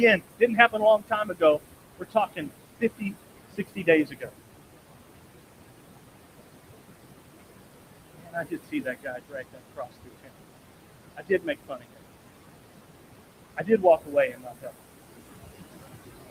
Again, didn't happen a long time ago. We're talking 50, 60 days ago. Man, I did see that guy drag that cross through town. I did make fun of him. I did walk away and not help.